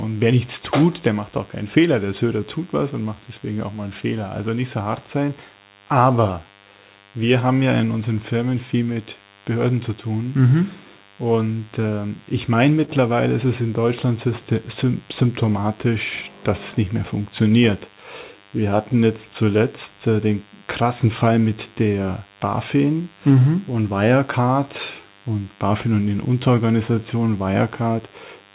und wer nichts tut, der macht auch keinen Fehler. Der Söder tut was und macht deswegen auch mal einen Fehler. Also nicht so hart sein, aber wir haben ja in unseren Firmen viel mit Behörden zu tun. Mhm. Und äh, ich meine, mittlerweile ist es in Deutschland symptomatisch, dass es nicht mehr funktioniert. Wir hatten jetzt zuletzt äh, den krassen Fall mit der BaFin mhm. und Wirecard und BaFin und den Unterorganisationen Wirecard,